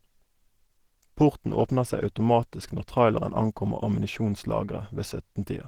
Porten åpner seg automatisk når traileren ankommer ammunisjonslageret ved 17-tida.